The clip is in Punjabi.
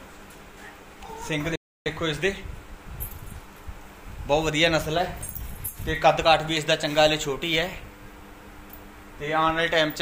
ਸਿੰਘ ਦੇਖੋ ਇਸ ਦੇ ਬਹੁਤ ਵਧੀਆ ਨਸਲ ਹੈ ਤੇ ਕੱਦ ਕਾਠ ਵੀ ਇਸ ਦਾ ਚੰਗਾ ਹਲੇ ਛੋਟੀ ਹੈ ਤੇ ਆਉਣ ਵਾਲੇ ਟਾਈਮ 'ਚ